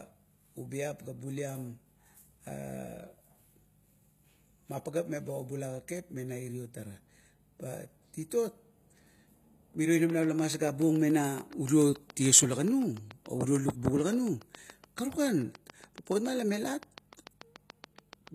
aubiap ga buliam mapageap meba abula kekep me nap iro tara. Pa titot mirio inamaniap la masagabuong me na urio ties ula ganu ouri lukbuk ula ganu karukan, papot ma la melat